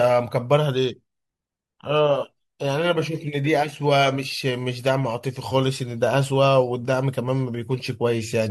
مكبرها ليه اه يعني انا بشوف ان دي اسوأ مش مش دعم عاطفي خالص ان ده اسوأ والدعم كمان ما بيكونش كويس يعني